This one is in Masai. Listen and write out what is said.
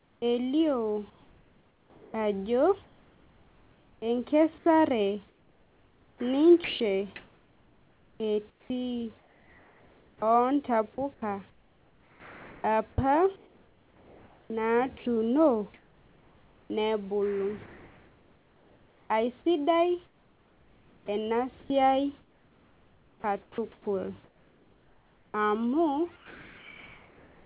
elio ajo enkeare ninche etii ontapuka apa natuuno nebulu . Aisidai enasiai katukul amu